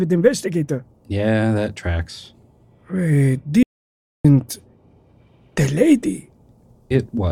investigator. Yeah, that tracks. Wait, this wasn't. the lady? It